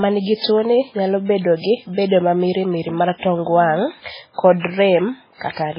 nigi tuo ni nyalo bedo gi bedo mamirimiri mar tong wang' kod rem/lit